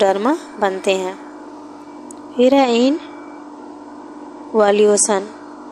endoderm बनते हैं फिर है इन वॉल्यूशन